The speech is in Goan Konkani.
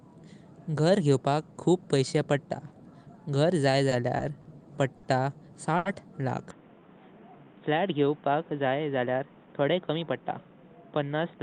घर घेवपाक खूप पैसे पडता। घर जाय जाल्यार पडता साठ लाख। फ्लॅट घेवपाक जाय जाल्यार थोडें कमी पडता, पन्नास लाख भी।